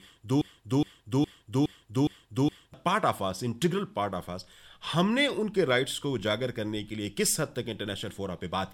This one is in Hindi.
part of us integral part of us हमने उनके राइट्स को उजागर करने के लिए किस हद तक इंटरनेशनल फोरम पे बात